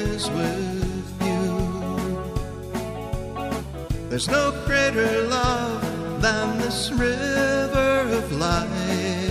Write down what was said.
with you. There's no greater love than this river of life,